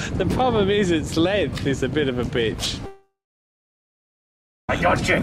problem is its length is a bit of a bitch. I got